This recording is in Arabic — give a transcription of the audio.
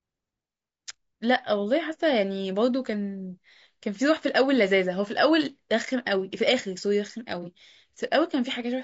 لا والله حاسه يعني برضه كان كان في روح في الاول لذاذه هو في الاول رخم قوي في الاخر سوري رخم قوي بس في الاول كان في حاجات شويه